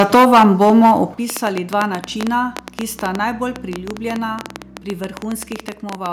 Zato vam bomo opisali dva načina, ki sta najbolj priljubljena pri vrhunskih